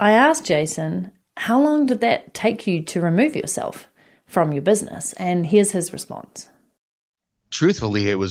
I asked Jason, how long did that take you to remove yourself from your business? And here's his response truthfully, it was